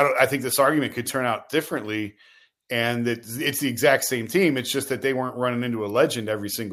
don't I think this argument could turn out differently. And that it's the exact same team. It's just that they weren't running into a legend every single